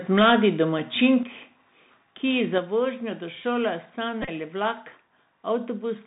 mladih domačink, ki ji za vožnjo do šole ostane le vlak, avtobus